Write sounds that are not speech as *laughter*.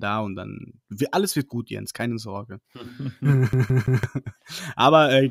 da und dann wir, alles wird gut, Jens, keine Sorge. *laughs* *laughs* Aber äh,